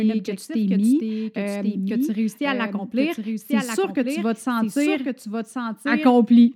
un objectif que tu t'es, que tu t'es mis, euh, que tu réussis à l'accomplir, c'est sûr que tu vas te sentir